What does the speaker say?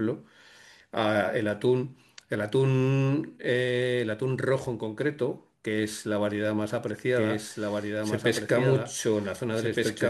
Ah, el atún, el atún, eh, el atún rojo en concreto, que es la variedad más apreciada, se pesca mucho en la zona del estrecho de